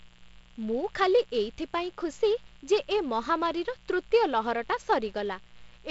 ମୁଁ ଖାଲି ଏଇଥିପାଇଁ ଖୁସି ଯେ ଏ ମହାମାରୀର ତୃତୀୟ ଲହରଟା ସରିଗଲା ।